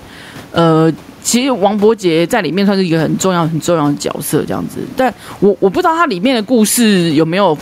呃。其实王伯杰在里面算是一个很重要、很重要的角色，这样子。但我我不知道他里面的故事有没有